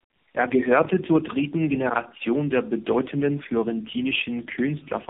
Er gehörte zur dritten Generation der bedeutenden florentinischen Künstlerfamilie.